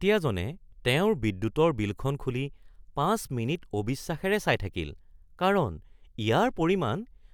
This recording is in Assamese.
ভাৰাতীয়াজনে তেওঁৰ বিদ্যুৎৰ বিলখন খুলি ৫ মিনিট অবিশ্বাসেৰে চাই থাকিল কাৰণ ইয়াৰ পৰিমাণ